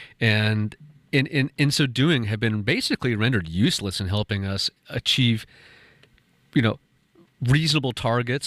And in, in, in so doing have been basically rendered useless in helping us achieve, you know, reasonable targets